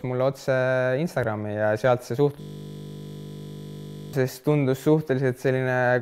mulle otse Instagrami ja sealt see suhtlus alguses tundus suhteliselt selline